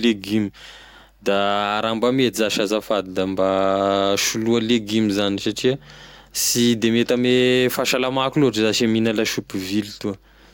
legioma da raha mba mety zash azafady mba soloy legioma zany satria sy de mety ame fahasalamako loatry zashy e mihigna lasopy vily toa.